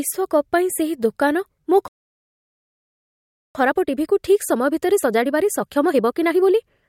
ବିଶ୍ୱକପ୍ ପାଇଁ ସେହି ଦୋକାନ ମୋ ଖରାପ ଟି.ଭି.କୁ ଠିକ୍ ସମୟ ଭିତରେ ସଜାଡ଼ିବାରେ ସକ୍ଷମ ହେବ କି ନାହିଁ ବୋଲି